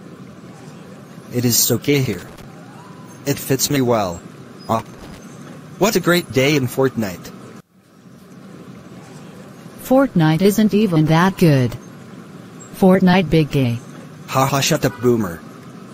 It is so gay here. It fits me well. Ah. What a great day in Fortnite. Fortnite isn't even that good. Fortnite big gay. Haha shut up boomer.